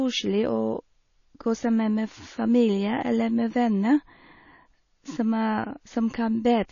koselig å kose meg med familie eller med venner som er som kan bedre